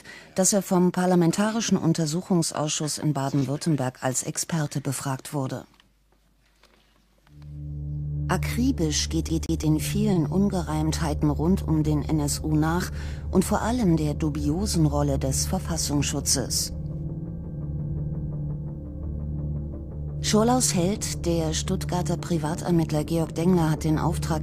dass er vom Parlamentarischen Untersuchungsausschuss in Baden-Württemberg als Experte befragt wurde. Akribisch geht den vielen Ungereimtheiten rund um den NSU nach und vor allem der dubiosen Rolle des Verfassungsschutzes. Scholaus Held, der Stuttgarter Privatermittler Georg Dengler hat den Auftrag